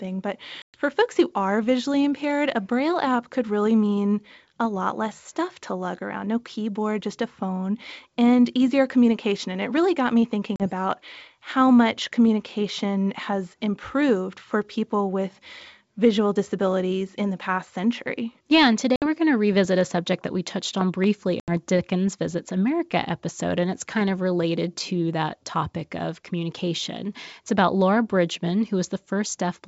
But for folks who are visually impaired, a Braille app could really mean a lot less stuff to lug around no keyboard, just a phone, and easier communication. And it really got me thinking about how much communication has improved for people with visual disabilities in the past century. Yeah, and today we're going to revisit a subject that we touched on briefly in our Dickens Visits America episode, and it's kind of related to that topic of communication. It's about Laura Bridgman, who was the first deafblind